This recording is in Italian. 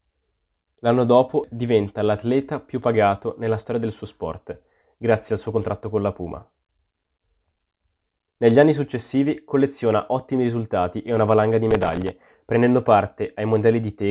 L'anno dopo, diventa l'atleta più pagato nella storia del suo sport, grazie al suo contratto con la Puma. Negli anni successivi colleziona ottimi risultati e una valanga di medaglie, prendendo parte ai mondiali di